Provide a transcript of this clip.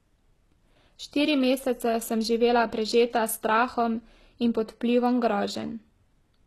Štiri mesece sem živela prežeta s strahom in pod vplivom groženj.